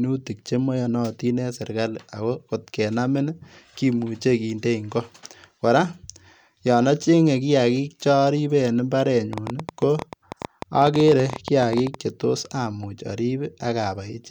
minutik chemoyonotin en sirkali ako kotkenami kimuche kindein koo? Koraa yon ochengee kiagik choribee en imbarenyun okere kiagik chetos amuch orib iiak abai